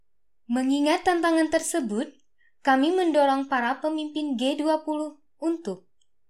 Mengingat tantangan tersebut, kami mendorong para pemimpin G20 untuk